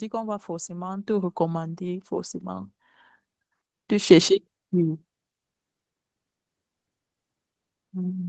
dis qu'on va forcément te recommander, forcément te chercher. Oui. Mhm.